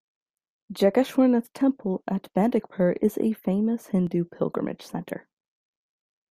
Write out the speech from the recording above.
Jageshwarnath temple at Bandakpur is a famous Hindu pilgrimage center.